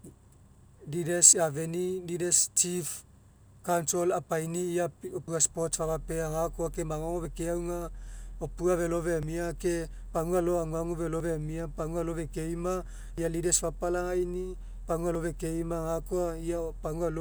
Leaders a'afenii leaders cheif council apaini'i apa opua sports fapapeai gakoa ke magogo fekeaiga opua felo femia ke pagua alo aguagu felo femia pagua alo fekeima ia leaders fapalagaini'i pagua alo fekeima ia gakoa pagua